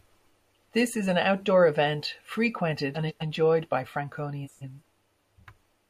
This is an outdoor event frequented and enjoyed by Franconians.